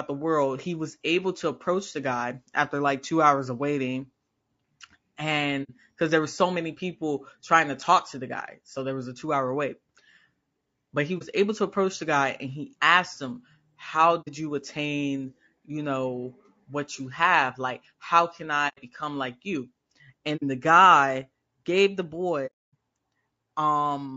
the world. He was able to approach the guy after like two hours of waiting. And because there were so many people trying to talk to the guy. So there was a two hour wait. But he was able to approach the guy and he asked him, How did you attain, you know, what you have. Like, how can I become like you? And the guy gave the boy um